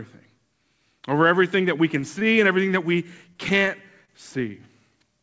everything, over everything that we can see and everything that we can't see.